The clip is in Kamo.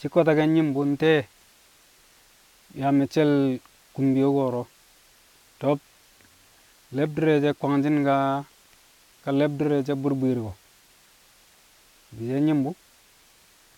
shi̱ kwatake̱ nyi̱m bu̱ nte̱e̱ yaa me̱cce̱l kumyo ko̱ro̱, to̱b le̱bdi̱r re̱ she̱ kwangshi̱n kaa, ka le̱bdi̱r re̱ she̱ bwi̱i̱r bwi̱i̱r ko̱? Ti̱bshe̱ nyi̱m bu̱